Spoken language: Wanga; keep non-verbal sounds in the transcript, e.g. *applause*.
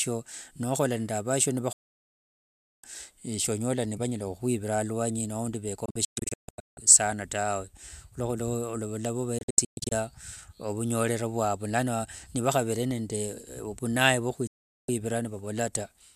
nohola nde avashio nivahuhonyaho sonyola nivanyala huhwivira alwanyi aundi veekomba shindu shyao saana tawe *hesitation* olava overesingia ovunyorero vwavu lano nivahavere nende vunaye vwa hwitsa huhwivira nivavola taa